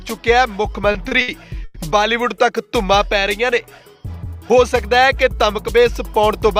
ਚੁੱਕਿਆ ਹੈ ਮੁੱਖ ਮੰਤਰੀ ਬਾਲੀਵੁੱਡ ਤੱਕ ਧੁੰਮਾ ਪੈ ਰਹੀਆਂ ਨੇ ਹੋ ਸਕਦਾ ਹੈ ਕਿ ਤਮਕਬੇ ਸਪੌਣ ਤੋਂ